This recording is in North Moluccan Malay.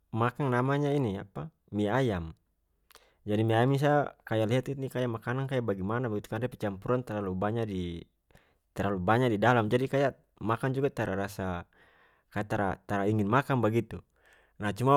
makang namanya ini apa mi ayam jadi mi ayam ini saya kaya liat ini kaya makanang kaya bagimana bagitu karna dia pe campuran talalu banya di- terlalu banya di dalam jadi kaya makang juga tara rasa kaya tara- tara ingin makang bagitu nah cuma